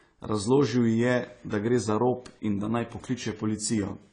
Razložil ji je, da gre za rop in da naj pokliče policijo.